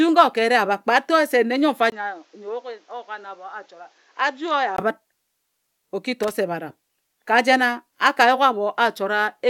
du ngo ka ere kpe a to yese nne nyo nfa nyo o yuk ano abho achora a du oyabǝt o ki to se baram ka jena a ka yuk abho a chora